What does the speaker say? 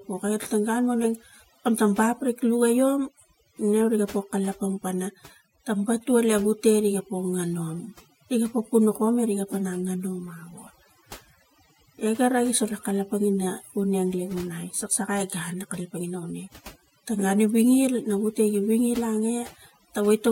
kai tang gun woneng kam tam bap rik luvaiong ne riga po kalapang pana tam batuala vitai rik ka po ngan nu rika po punuk kom mare riga pana nganu mamot, igai rai sa ra kalapang ina ulenge unais saksakai gun ri kalapang ina una oneng ta, gun li vili no gute i vili ange tawai